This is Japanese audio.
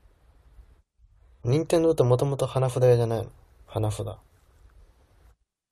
任天堂ってもともと花札屋じゃないの花札。